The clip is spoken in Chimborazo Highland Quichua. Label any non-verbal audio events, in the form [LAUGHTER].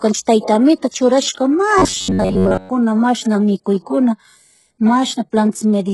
tayta amito churashka mashna yurakuna mashna mikuykuna, [NOISE] mashka plantas